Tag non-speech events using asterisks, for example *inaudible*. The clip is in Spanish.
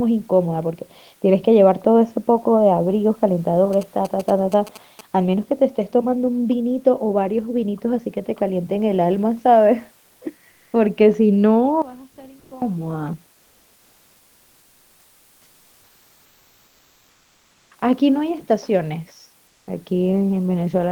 es incómoda porque tienes que llevar todo ese poco de abrigos, calentadores, ta, ta, ta, ta, ta. Al menos que te estés tomando un vinito o varios vinitos así que te calienten el alma, ¿sabes? *laughs* Porque si no, vas a estar incómoda. Aquí no hay estaciones. Aquí en, en Venezuela